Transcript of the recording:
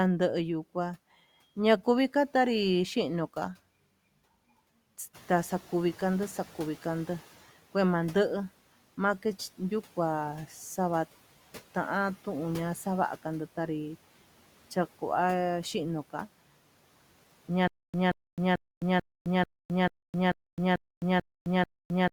tandoyo kuá ñakuvi katanri, xhinoka taxakuvi kanda taxakuvi kanda kue mandu make yuu kua xava'a tanduña xava'a xanri chakua xino ka'a ña'a